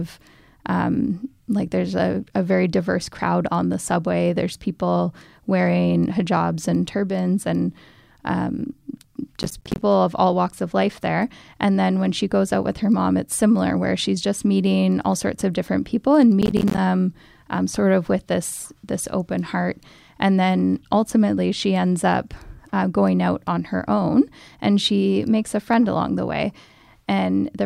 of um, like there's a, a very diverse crowd on the subway. There's people wearing hijabs and turbans and um, just people of all walks of life there. And then when she goes out with her mom, it's similar where she's just meeting all sorts of different people and meeting them um, sort of with this this open heart. And then ultimately she ends up uh, going out on her own, and she makes a friend along the way. And the